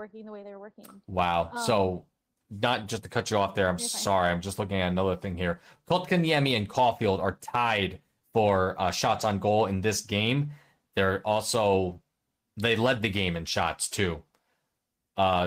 working the way they're working. Wow. Um, so not just to cut you off there. I'm sorry. I'm just looking at another thing here. Kotkaniemi and Caufield are tied for uh, shots on goal in this game. They're also they led the game in shots too. Uh,